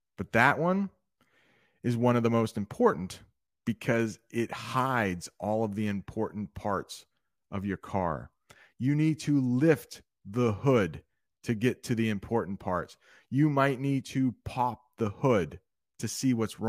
But that one is one of the most important because it hides all of the important parts of your car. You need to lift the hood to get to the important parts. You might need to pop the hood to see what's